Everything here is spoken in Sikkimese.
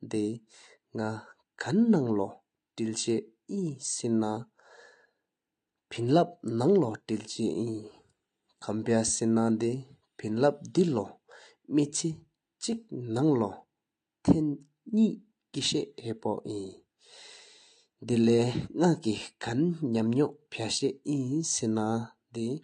ཁབ་ཕ་སེ་ན་དེ་ཕིན་ལབ་དེ་ལོ་མེ་ཆེ་གཅིག་ནང་ལོ་ཐན་ནི་ཀི་ཤ་ཧ་ཕོ་ཨིན། དལེད་ནག་ཀེ་ཁབ་ནམ་ནོང་ཕ་ཤ་ཨིན་སེ་ན་དེ་ཐང་ཕོ་ཐོ་ཕིན་ལབ་མ་ཐེན་བེ་པན་ལས་ཐོ་པེ་བུག་ཀེ་མེ་ཆེ་དེ་གཁར་ཐམ་